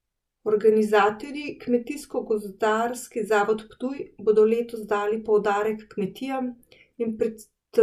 Organizatorji, Kmetijsko gozdarski zavod Ptuj, bodo letos dali poudarek kmetijam in predstavitvi